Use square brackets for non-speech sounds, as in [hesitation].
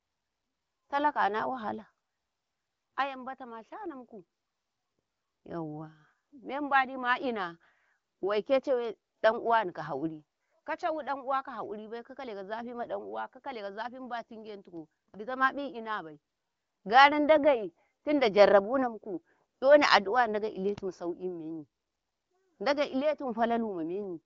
[hesitation] talaka na wahala ayam ƃatama shanamku yauwa men mbadi ma'ina waike cawe [hesitation] ɗan uwani ka hakuri ka cawu ɗan uwaka hakuribai ka kalekau zafi ma ɗan uwa ka kaleka zafi mba tingentaku ditama ƃi inabai gara Ndgei tunda jarabuna muku 'yona addu'a Ndagei iletum saukima menyin, Ndagei iletum falalu ma menyin